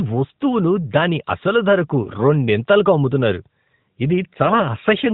వస్తువును దాని అసలు ధరకు రెండింతలకు అమ్ముతున్నారు. ఇది చాలా అసహ్యంగా